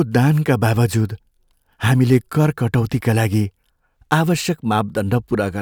दानका बावजुद, हामीले कर कटौतीका लागि आवश्यक मापदण्ड पुरा